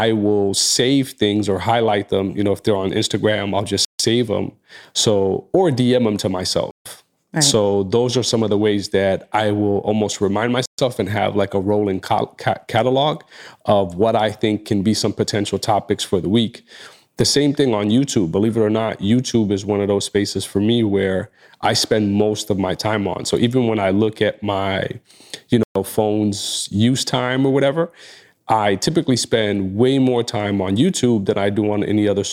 I will save things or highlight them. You know, if they're on Instagram, I'll just save them. So, or DM them to myself. Right. So, those are some of the ways that I will almost remind myself and have like a rolling co- ca- catalog of what I think can be some potential topics for the week. The same thing on YouTube. Believe it or not, YouTube is one of those spaces for me where I spend most of my time on. So, even when I look at my, you know, phone's use time or whatever, I typically spend way more time on YouTube than I do on any other